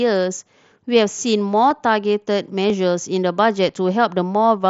years we've seen more targeted measures in the Budget to help the more